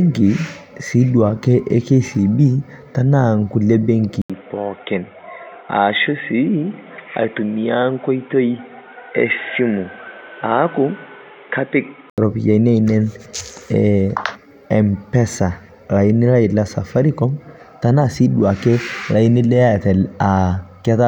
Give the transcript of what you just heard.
bengii sii duake e KCB, tanaa nkulie bengii pookin, aashu sii aitumia nkoitoi esimu aaku kapik ropiyani ainen mpesa lainii lai le safaricom tanaa sii duake laini lai le Airtel a ketaa